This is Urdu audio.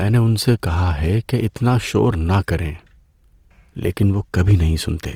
میں نے ان سے کہا ہے کہ اتنا شور نہ کریں، لیکن وہ کبھی نہیں سنتے۔